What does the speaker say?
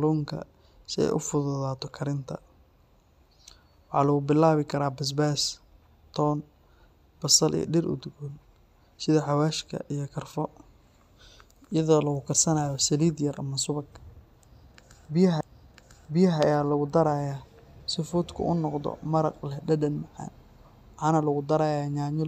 kalluunka si ay u fududaato karinta. Waxaa lagu bilaabi karaa basbaas, toon, basal iyo dhir udgoon sida xawaashka iyo karfo, iyadoo lagu karsanayo saliid yar ama subag. Biyaha ayaa lagu darayaa si fudku u noqdo maraq leh dhadhan macaan, waxaana lagu darayaa yaanyo